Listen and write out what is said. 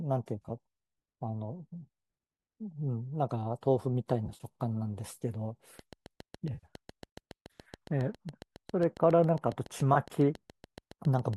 なんていうか、あの、うん、なんか豆腐みたいな食感なんですけど、ええ、えそれからなんかあとちまき、なんか